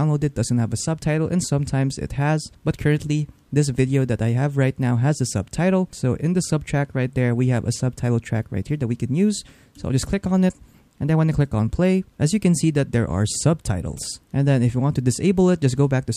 downloaded doesn't have a subtitle and sometimes it has. But currently, this video that I have right now has a subtitle. So in the sub track right there, we have a subtitle track right here that we can use. So I'll just click on it and then when you click on play, as you can see that there are subtitles. And then if you want to disable it, just go back to